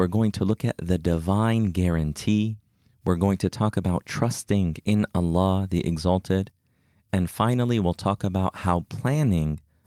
going to look at the divine guarantee. We're going to talk about trusting in Allah the Exalted. And finally, we'll talk about how planning